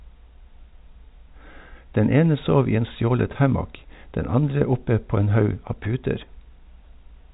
Den ene sov i en stjålet hammock, den andre oppe på en haug av puter.